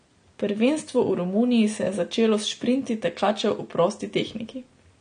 Prvenstvo v Romuniji se je začelo s šprinti tekačev v prosti tehniki.